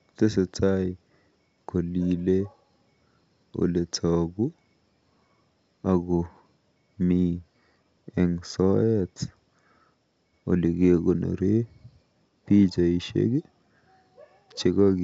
tesetai kolile oletogu ako mii eng soet olekekonore pichaishek chekokebir.